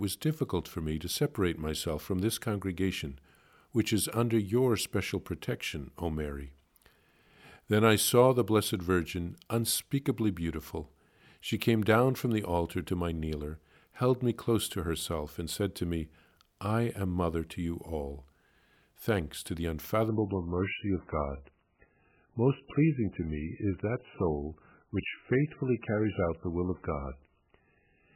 was difficult for me to separate myself from this congregation which is under your special protection, O Mary. Then I saw the Blessed Virgin, unspeakably beautiful. She came down from the altar to my kneeler, held me close to herself, and said to me, I am mother to you all. Thanks to the unfathomable mercy of God. Most pleasing to me is that soul which faithfully carries out the will of God.